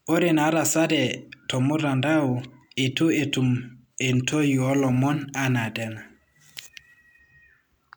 Ore natasate tomutadao etu etum entoii olomon ana tena.